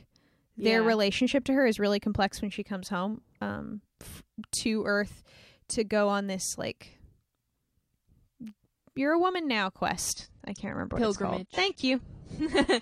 their yeah. relationship to her is really complex when she comes home um f- to Earth to go on this like you're a woman now quest. I can't remember what Pilgrimage. it's called. Thank you.